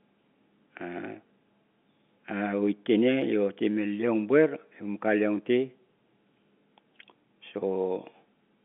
a wit